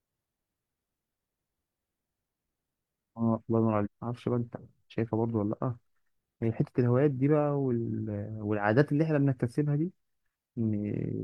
اه الله ينور عليك معرفش بقى انت شايفها برضو ولا لا هي حته الهوايات دي بقى وال... والعادات اللي احنا بنكتسبها دي م-